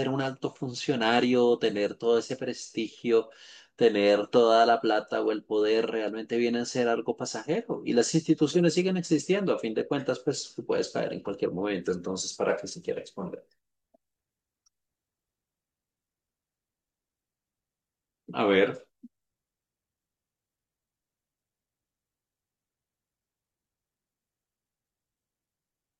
un alto funcionario, tener todo ese prestigio, tener toda la plata o el poder, realmente viene a ser algo pasajero. Y las instituciones siguen existiendo, a fin de cuentas, pues tú puedes caer en cualquier momento, entonces, ¿para qué se quiere exponer? A ver,